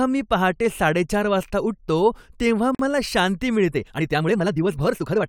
मी पहाटे साडेचार वाजता उठतो तेव्हा मला शांती मिळते आणि त्यामुळे मला दिवसभर सुखद वाटतं.